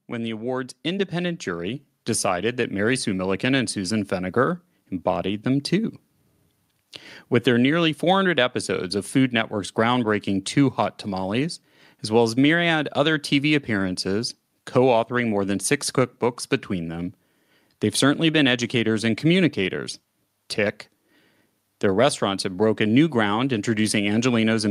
when the award's independent jury decided that Mary Sue Milliken and Susan Feniger embodied them too. With their nearly 400 episodes of Food Network's groundbreaking Two Hot Tamales, as well as myriad other TV appearances, co authoring more than six cookbooks between them, they've certainly been educators and communicators. Tick. Their restaurants have broken new ground, introducing Angelenos and